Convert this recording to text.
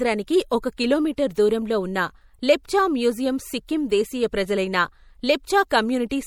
కేంద్రానికి ఒక కిలోమీటరు దూరంలో ఉన్న లెప్చా మ్యూజియం సిక్కిం దేశీయ ప్రజలైన లెప్చా కమ్యూనిటీ